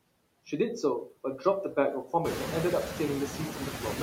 she did so but dropped the bag of vomit and ended up staining the seats and the floor